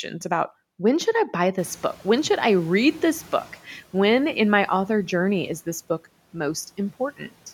about when should I buy this book? When should I read this book? When in my author journey is this book most important.